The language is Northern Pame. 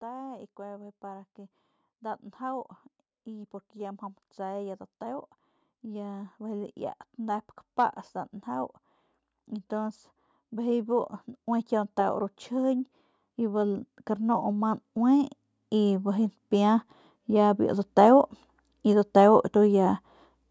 y para que nda njau y porque ya mjau matse ya mjau dateo ya bijiy laiat nep kapats nep nda njau y ntuns bijiy bu naue kiau nteo ru xhijiñ y bil karnu ma naue y bijiy napia ya biu dateu y dateu naue ya